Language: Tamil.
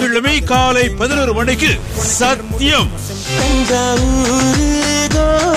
சனிக்கிழமை காலை பதினோரு மணிக்கு சத்தியம்